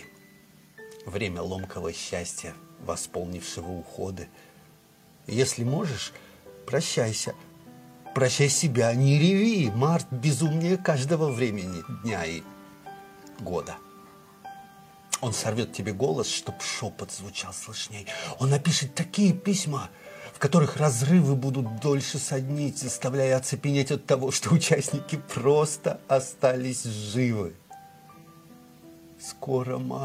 Время ломкого счастья, восполнившего уходы. Если можешь, прощайся. Прощай себя, не реви. Март безумнее каждого времени, дня и года. Он сорвет тебе голос, чтоб шепот звучал слышней. Он напишет такие письма – которых разрывы будут дольше соднить, заставляя оцепенеть от того, что участники просто остались живы. Скоро март.